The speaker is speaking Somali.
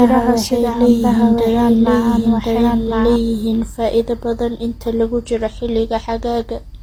Miraha sida canbaha waxay leeyihiin dhadhan macaan waxayna leeyihiin faa'iido badan inta lagu jiro xilliga xagaaga.